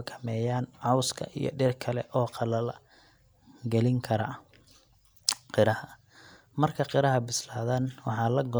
xakameeyaan cawska iyo dhir kale oo qalala galin kara qiraha. Marka qiraha bislaadaan, waxaa la